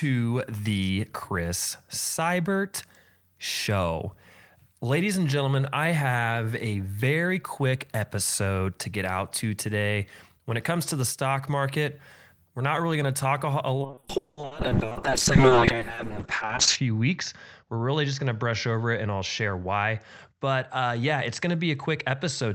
to the Chris Seibert Show. Ladies and gentlemen, I have a very quick episode to get out to today. When it comes to the stock market, we're not really going to talk a, a, lot, a whole lot about that segment like I have in the past few weeks. We're really just going to brush over it and I'll share why. But uh, yeah, it's going to be a quick episode